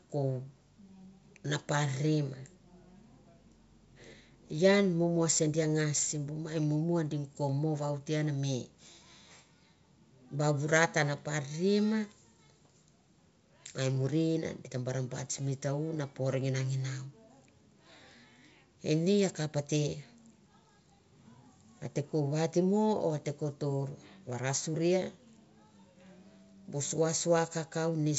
ko napa rem. I am mumua se dia ngas simbu mai mum, ding ko mo voute an mi ba vura ta naparima i murin e ta ra bait sim ta- u na par nginaanginau. Ini akapate a te ko vat mo o ate ko tour varasoria bu sua kakau ni